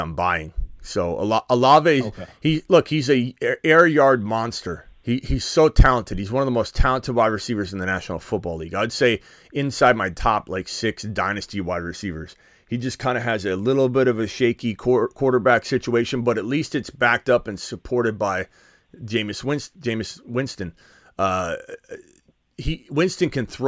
I'm buying. So Olave, okay. he look, he's a air yard monster. He he's so talented. He's one of the most talented wide receivers in the National Football League. I'd say inside my top like six dynasty wide receivers. He just kind of has a little bit of a shaky quarterback situation, but at least it's backed up and supported by Jameis Winston. Winston. Uh, he Winston can